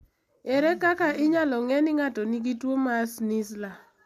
Ere kaka inyalo ng'e ni ng'ato nigi tuwo mar Schnitzler?